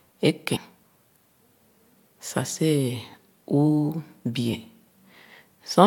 é kén, sah siwee uu bie. Sor